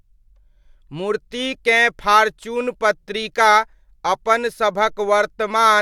मूर्तिकेँ Fortune पत्रिका अपन सभक वर्तमान